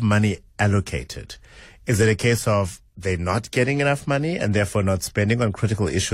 money allocated. Is it a case of they're not getting enough money and therefore not spending on critical issues